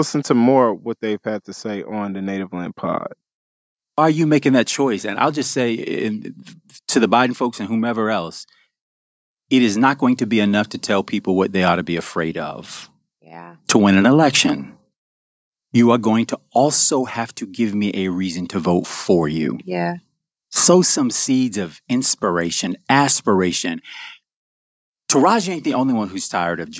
listen to more what they've had to say on the Native Land Pod. Are you making that choice? And I'll just say in, to the Biden folks and whomever else, it is not going to be enough to tell people what they ought to be afraid of yeah. to win an election you are going to also have to give me a reason to vote for you. Yeah. Sow some seeds of inspiration, aspiration. Taraji ain't the only one who's tired of